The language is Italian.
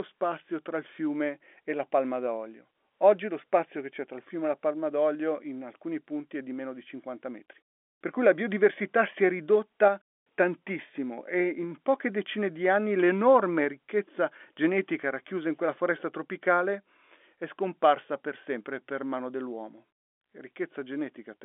spazio tra il fiume e la palma d'olio. Oggi lo spazio che c'è tra il fiume e la palma d'olio in alcuni punti è di meno di 50 metri. Per cui la biodiversità si è ridotta tantissimo e in poche decine di anni l'enorme ricchezza genetica racchiusa in quella foresta tropicale è scomparsa per sempre per mano dell'uomo. Ricchezza genetica,